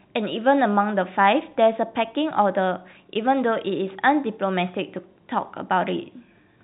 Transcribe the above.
and even among the five there is a pecking order even though it is undiplomatic to talk about it